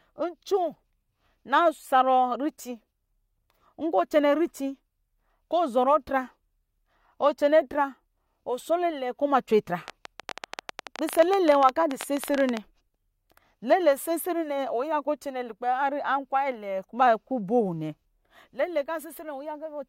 ncoo nasarɔ rici nkɔ cɛnɛ rici. Kɔ ɔsɔrɔ atra ɔ cɛnɛ atra ɔsɔ lɛlɛ kɔ ɔ ma cwe atra pisɛ lɛlɛ nwan kɔ adu sese re nɛ lɛlɛ sesere nɛ wɔ yiya kɔ cɛnɛ lukpɛ nkwa lɛ lɛ nwa kɔ ba ku boho nɛ nɔ yiya